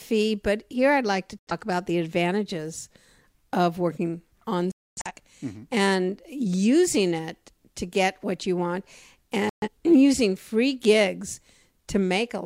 fee, but here I'd like to talk about the advantages of working on spec mm-hmm. and using it to get what you want and using free gigs to make a